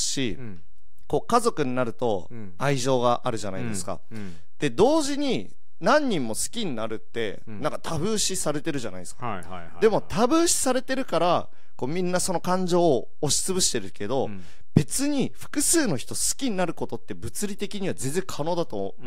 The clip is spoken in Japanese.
し、こう家族になると愛情があるじゃないですか。で同時に何人も好きになるってなんかタブー視されてるじゃないですか。でもタブー視されてるからこうみんなその感情を押しつぶしてるけど、別に複数の人好きになることって物理的には全然可能だと